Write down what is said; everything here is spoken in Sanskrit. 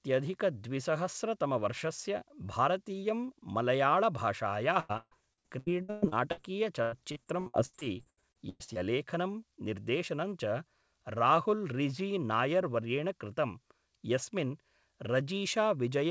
एकविंशत्यधिकद्विसहस्रतमवर्षस्य भारतीयं मलयाळभाषायाः क्रीडानाटकीयचलच्चित्रम् अस्ति, यस्य लेखनं, निर्देशनं च राहुल् रिजी नायर् वर्येण कृतं, यस्मिन् रजीशा विजयन्,